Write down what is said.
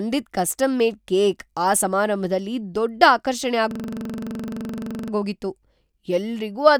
ತಂದಿದ್ custom made cake ಆ ಸಮಾರಂಭದಲ್ಲಿ ದೊಡ್ಡ್ ಆಕರ್ಷಣೆ ಆಗೋಗಿತ್ತು. ಎಲ್ರಿಗೂ